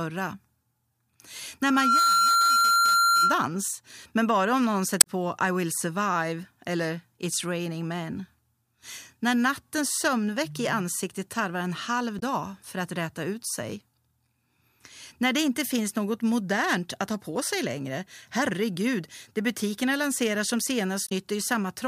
förra. När man gärna dansar spratteldans, men bara om någon sätter på I will survive eller It's raining men. När nattens sömnveck i ansiktet tarvar en halv dag för att räta ut sig. När det inte finns något modernt att ha på sig längre. Herregud, det butikerna lanserar som senast nytt är ju samma